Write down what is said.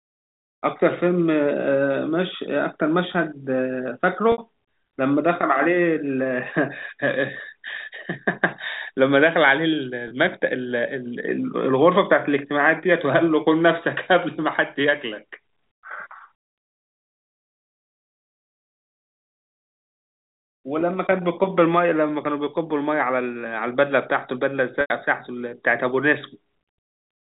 أكتر فيلم آه، مش أكتر مشهد آه، فاكره لما دخل عليه ال... لما دخل عليه المكتب الغرفة بتاعت الاجتماعات ديت وقال له كل نفسك قبل ما حد ياكلك ولما كان بيكب المية لما كانوا بيكبوا المية على ال- على البدلة بتاعته البدلة الزرقاء بتاعته ال- بتاعت أبو نسمة